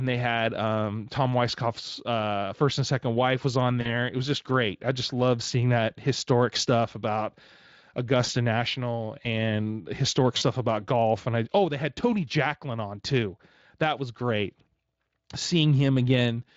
and they had um, Tom Weiskopf's uh, first and second wife was on there. It was just great. I just love seeing that historic stuff about Augusta National and historic stuff about golf. And I oh, they had Tony Jacklin on too. That was great. Seeing him again.